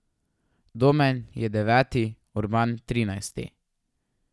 Domen je deveti, Urban trinajsti.